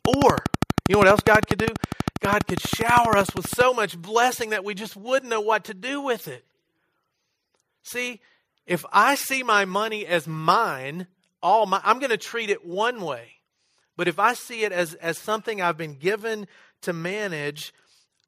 Or you know what else God could do? God could shower us with so much blessing that we just wouldn't know what to do with it. See, if I see my money as mine, all my, I'm going to treat it one way. But if I see it as, as something I've been given to manage,